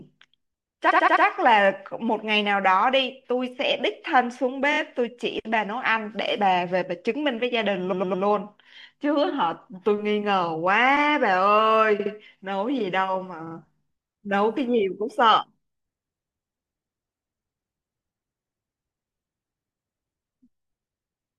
chắc là một ngày nào đó đi tôi sẽ đích thân xuống bếp tôi chỉ bà nấu ăn để bà về bà chứng minh với gia đình luôn chứ họ tôi nghi ngờ quá bà ơi nấu gì đâu mà nấu cái gì cũng sợ